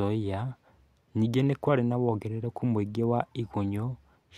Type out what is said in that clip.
Nzoia, ningĩ nĩ kwarĩ na wongerereku muingĩ wa igunyũ